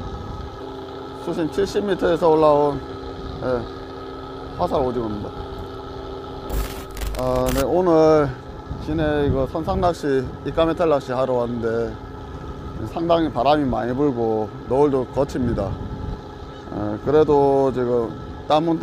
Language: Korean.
수심 70m에서 올라온 예. 화살 오징어입니다 아, 네, 오늘 시내 이거 선상낚시 이카메탈 낚시 하러 왔는데 상당히 바람이 많이 불고 노을도 거칩니다 아, 그래도 지금